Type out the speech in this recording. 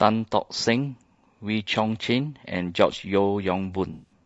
Tan Tock Seng Wee Chong Jin and George Yeo Yong Boon